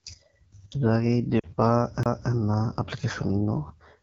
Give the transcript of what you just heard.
etaa keidipa ena application ino